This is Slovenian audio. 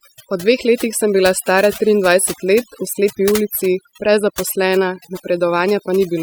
Po dveh letih sem bila stara triindvajset let, v slepi ulici, prezaposlena, napredovanja pa ni bilo